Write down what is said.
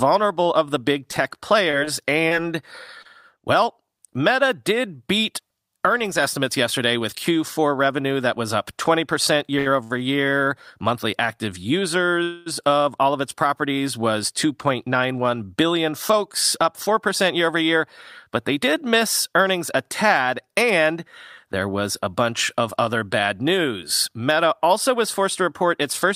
vulnerable of the big tech players. And, well, Meta did beat earnings estimates yesterday with Q4 revenue that was up 20% year over year. Monthly active users of all of its properties was 2.91 billion folks, up 4% year over year. But they did miss earnings a tad, and there was a bunch of other bad news. Meta also was forced to report its first